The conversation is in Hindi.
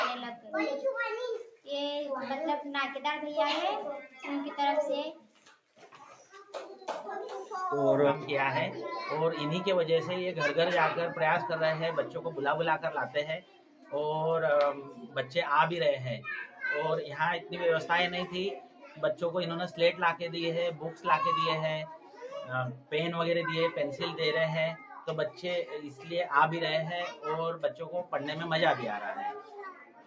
आने लग गए ये मतलब नाकेदार भैया है उनकी तरफ से और क्या है और इन्हीं के वजह से ये घर घर जाकर प्रयास कर रहे हैं बच्चों को बुला बुला कर लाते हैं और बच्चे आ भी रहे हैं और यहाँ इतनी व्यवस्थाएं नहीं थी बच्चों को इन्होंने स्लेट ला के दिए है बुक्स ला के दिए हैं पेन वगैरह दिए पेंसिल दे रहे हैं तो बच्चे इसलिए आ भी रहे हैं और बच्चों को पढ़ने में मज़ा भी आ रहा है